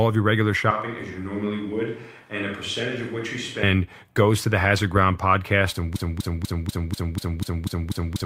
of your regular shopping as you normally would. And a percentage of what you spend goes to the Hazard Ground podcast, and the